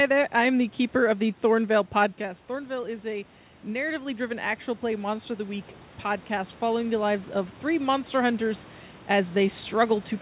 there. I'm the keeper of the Thornvale podcast. Thornvale is a narratively driven actual play monster of the week podcast following the lives of three monster hunters as they struggle to